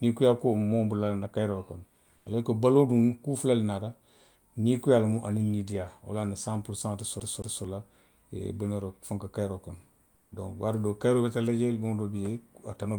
nii kuyaa kuo maŋ wo bula nna kayiroo to. Alooriko baluo niŋ kuu fula naata: nii kuyaa lemu aniŋ nii diiyaa wolaŋ na saŋ puru saŋo te soto la fanka kayiroo kono. Donku waati doo katiroo be tara jee, tumoo doo bi jee a tanoo